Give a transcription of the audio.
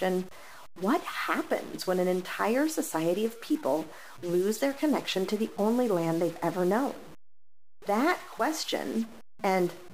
what happens when an entire society of people lose their connection to the only land they've ever known? That question and